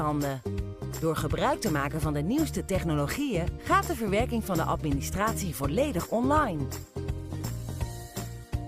handen. Door gebruik te maken van de nieuwste technologieën gaat de verwerking van de administratie volledig online.